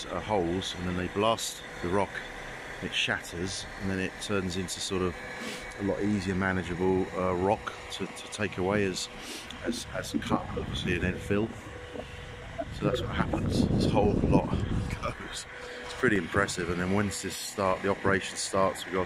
of uh, holes and then they blast the rock, it shatters, and then it turns into sort of a lot easier manageable uh, rock to, to, take away as, as, as cut, obviously, and then fill. So that's what happens. This whole lot goes. It's pretty impressive. And then once this start, the operation starts, we've